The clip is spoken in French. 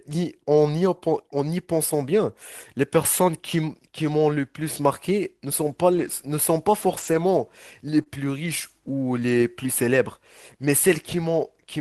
y- en y, en en y pensant bien, les personnes qui, m- qui m'ont le plus marqué ne sont pas, les- ne sont pas forcément les plus riches ou les plus célèbres, mais celles qui m'ont, qui